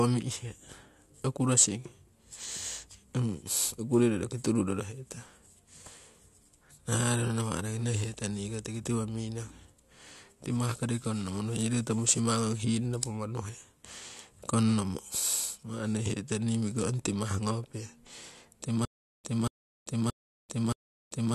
koomi'he okurosing. Okuriro roki turu rorohetong naa'ruro nawa'. roki nokihetong niko tiko tiwo minong timahkori konnomo nuhe ongyori roto musimang hiing nopuh nuhe kongnommo nawa' nokihe tong nii mikong timah ngope. Timah nong